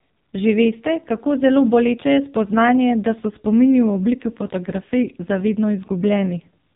Že veste, kako zelo boleče je spoznanje, da so spomini v obliki fotografij za vedno izgubljeni?